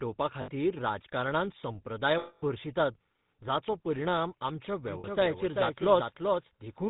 पेटोवपाखातीर राजकारणांत संप्रदायवाद भरशितात जाचो परिणाम आमच्या वेवसायाचेर जातलोच, देखून